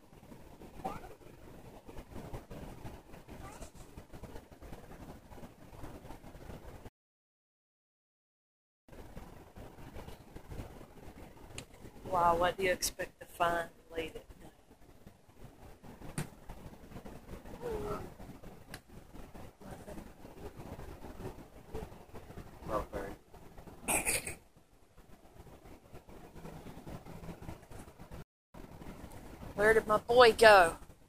Wow, what do you expect to find later? Where did my boy go?